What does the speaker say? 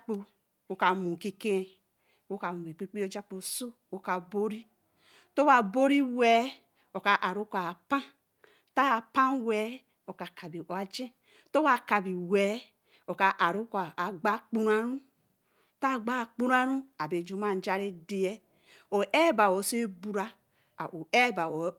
wo ka muu nkike we oka wen ɛkpii ojakuu oso wo ka bori tewa bori wel oka aē kɔ̄ apaa te apaa wel we ka kaibi ooh agee, ntewa kabi oh wel oka aē kɔ̄ agba agboo-ro te agba agboruh sabiri juma ngah re owedee aoh ɛl be